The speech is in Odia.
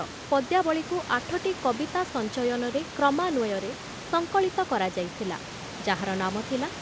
ପଦ୍ୟାବଳୀକୁ ଆଠଟି କବିତା ସଞ୍ଚୟନରେ କ୍ରମାନ୍ଵୟରେ ସଂକଳିତ କରାଯାଇଥିଲା । ଯାହାର ନାମ ଥିଲା